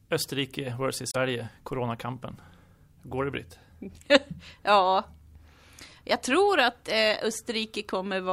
Österrike vs Sverige, coronakampen. Hur går det Britt? ja. Jag tror att eh, Österrike kommer